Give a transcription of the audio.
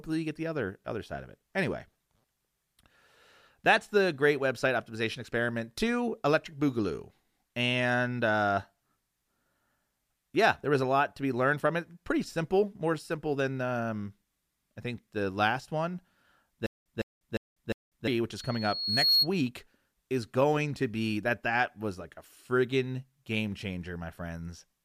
hopefully you get the other, other side of it. Anyway. That's the great website optimization experiment two, Electric Boogaloo and uh, yeah, there was a lot to be learned from it. Pretty simple, more simple than um, I think the last one. The three, which is coming up next week, is going to be that. That was like a friggin' game changer, my friends.